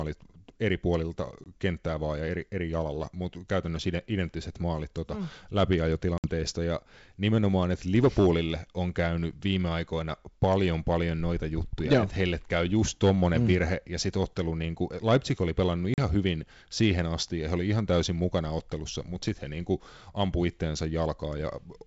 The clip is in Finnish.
eri puolilta kenttää vaan ja eri, eri jalalla, mutta käytännössä identtiset maalit tuota, mm. läpiajotilanteista. Ja nimenomaan, että Liverpoolille on käynyt viime aikoina paljon paljon noita juttuja, Joo. että heille käy just tommonen mm. virhe ja sitten ottelu, niin kuin, Leipzig oli pelannut ihan hyvin siihen asti ja he oli ihan täysin mukana ottelussa, mutta sitten he niin kuin, ampui itteensä jalkaa ja